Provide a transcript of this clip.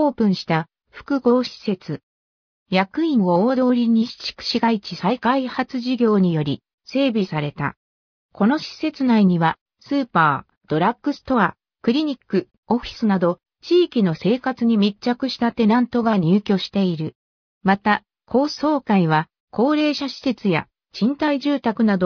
ープンした複合施設。役員を大通り西地区市街地再開発事業により整備された。この施設内にはスーパー、ドラッグストア、クリニック、オフィスなど地域の生活に密着したテナントが入居している。また、高層階は高齢者施設や賃貸住宅など